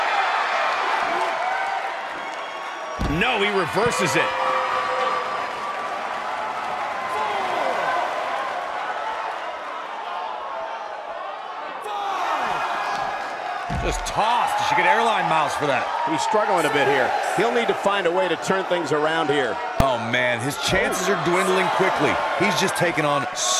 misses it. Just tossed. She get airline miles for that. He's struggling a bit here. He'll need to find a way to turn things around here. Oh, man, his chances are dwindling quickly. He's just taking on so